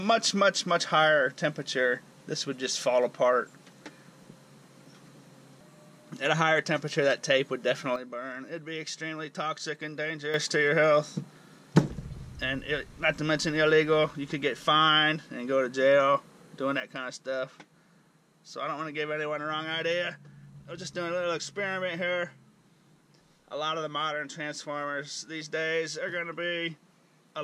much, much, much higher temperature, this would just fall apart. At a higher temperature, that tape would definitely burn. It'd be extremely toxic and dangerous to your health. And it, not to mention illegal. You could get fined and go to jail doing that kind of stuff. So I don't want to give anyone the wrong idea. I was just doing a little experiment here. A lot of the modern transformers these days are going to be